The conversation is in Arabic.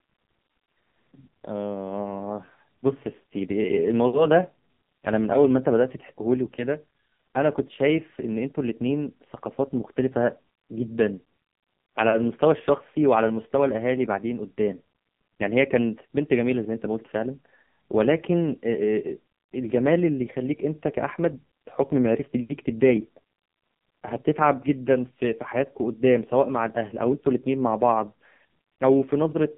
آه بص يا سيدي إيه، إيه، الموضوع ده انا من اول ما انت بدات تحكيهولي وكده انا كنت شايف ان انتوا الاتنين ثقافات مختلفه جدا على المستوى الشخصي وعلى المستوى الاهالي بعدين قدام يعني هي كانت بنت جميله زي انت ما قلت فعلا ولكن آه، آه، آه، الجمال اللي يخليك انت كاحمد حكم معرفتي ليك تتضايق هتتعب جدا في في حياتكم قدام سواء مع الاهل او انتوا الاتنين مع بعض او في نظرة